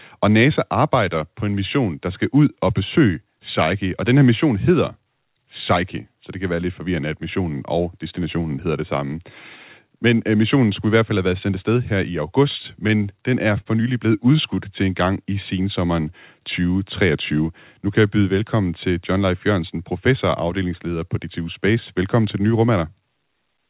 Og NASA arbejder på en mission, der skal ud og besøge Psyche, og den her mission hedder Psyche, så det kan være lidt forvirrende, at missionen og destinationen hedder det samme. Men øh, missionen skulle i hvert fald have været sendt afsted her i august, men den er for nylig blevet udskudt til en gang i sensommeren 2023. Nu kan jeg byde velkommen til John Leif Jørgensen, professor og afdelingsleder på DTU Space. Velkommen til den nye rumalder.